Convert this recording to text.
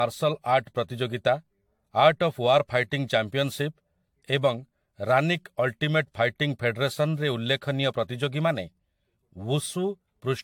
martial art ପ୍ରତିଯୋଗିତା, art of war fighting championship ଏବଂ ରାନିକ୍ ଅଲ୍ଟିମେଟ୍ ଫାଇଟିଂ ଫେଡେରେସନ୍ ରେ ଉଲ୍ଲେଖନୀୟ ପ୍ରତିଯୋଗୀମାନେ ୱୁଶୁ